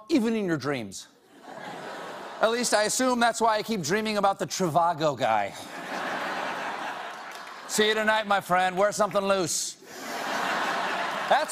even in your dreams. at least I assume that's why I keep dreaming about the Trivago guy. see you tonight, my friend. Wear something loose. That's